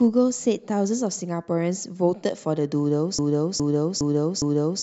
google said thousands of Singaporeans voted for the doodles